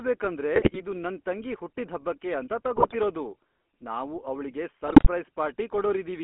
ಹೇಳ್ಬೇಕಂದ್ರೆ ಇದು ನನ್ತಂಗಿ ಹುಟ್ಟಿದ್ಹಬ್ಬಕ್ಕೆ ಅಂತ ತಗೋತಿರೋದು. ನಾವು ಅವ್ಳಿಗೆ ಸರ್ಪ್ರೈಸ್ ಪಾರ್ಟಿ ಕೊಡೋರಿದೀವಿ.